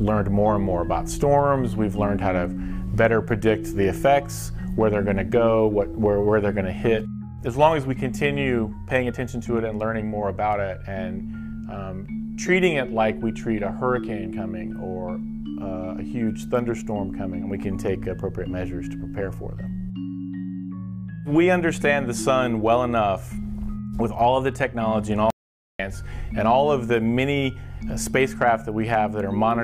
learned more and more about storms. We've learned how to better predict the effects, where they're going to go, what, where, where they're going to hit. As long as we continue paying attention to it and learning more about it and um, treating it like we treat a hurricane coming or uh, a huge thunderstorm coming, we can take appropriate measures to prepare for them. We understand the sun well enough with all of the technology and all science and all of the many uh, spacecraft that we have that are